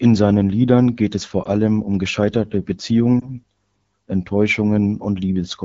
In seinen Liedern geht es vor allem um gescheiterte Beziehungen, Enttäuschungen und Liebeskummer.